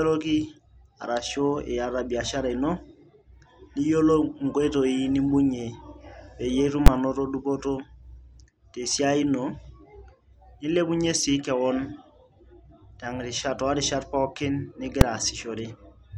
nikingeroki arashu iyata biashara ino niyiolou inkoitoi nimbung'ie peyie itum anoto dupoto tesiai ino nilepunyie sii kewon terishata, toorishat pookin nigira asishore.